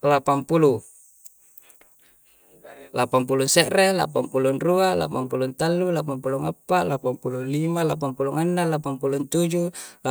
lapang pulu. Lapang pulo se're, lapang pulo rua, lapang pulo tallu, lapang pulo ngappa', lapang pulo llima, lapang pulo ngannang, lapang pulo tuju,